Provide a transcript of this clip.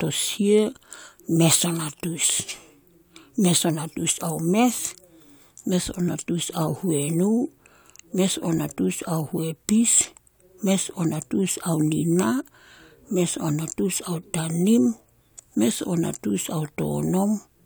tosia, mes o natus. Mes o natus ao mes, mes o natus ao huenu, mes o natus ao huepis, mes o natus ao nina, mes o natus ao tanim, mes o natus ao tonom,